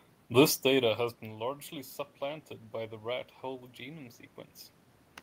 This data has been largely supplanted by the rat whole genome sequence.